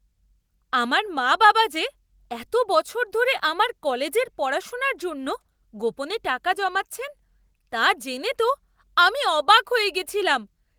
আমার মা বাবা যে এত বছর ধরে আমার কলেজের পড়াশোনার জন্য গোপনে টাকা জমাচ্ছেন তা জেনে তো আমি অবাক হয়ে গেছিলাম।